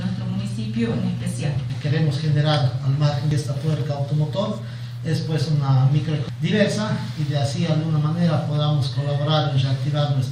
nuestro municipio en especial. Queremos generar al margen fiesta pública automotor es pues una microeconomía diversa y de así de alguna manera podamos colaborar y reactivar nuestra